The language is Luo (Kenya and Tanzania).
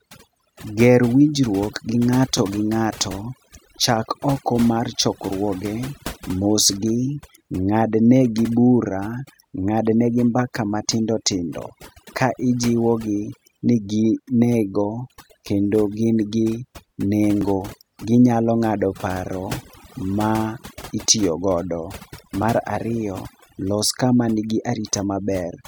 Ger winjruok gi ng'ato gi ng'ato, chak oko mar chokruoge, mos gi, ng'adne gi bura, ng'adne gi mbaka matindo tindo ka ijiwo gi ni gi nego kendo gin gi nengo, ginyalo ng'ado paro ma itiyogodo. Mar ariyo, los kama nigi arita maber.